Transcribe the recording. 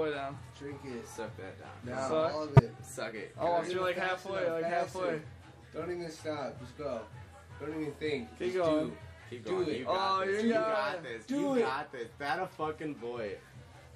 way down. Drink it. Suck that down. Down, Suck. all of it. Suck it. Oh, you're like halfway, like halfway. Don't even stop. Just go. Don't even think. Keep going. Keep going. Do it. You got oh, this. you got this. Do you it. got this. That a fucking boy.